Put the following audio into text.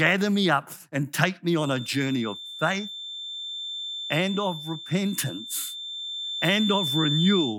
gather me up and take me on a journey of faith and of repentance and of renewal.